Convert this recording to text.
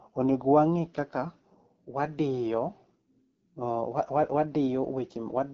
Onego wang'i kaka wadiyo